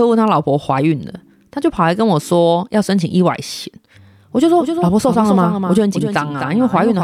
户他老婆怀孕了，他就跑来跟我说要申请意外险，我就说老婆受伤了吗？我就很紧张啊，因为怀孕了